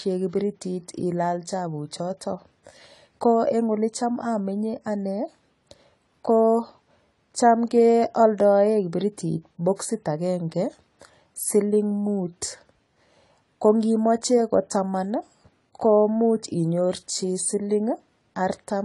kibiritit ilal chapuchoto ko eng olecham amenye ane kocham kealdae kiberitit boxit akenge siling Mut kongimoche ko taman komuch inyorchi siling artam